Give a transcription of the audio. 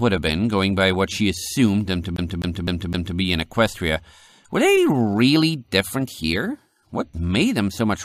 would have been, going by what she assumed them to be in Equestria. Were they really different here? What made them so much